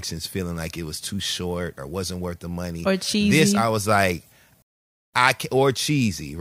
feeling like it was too short or wasn't worth the money or cheesy. This I was like, I or cheesy,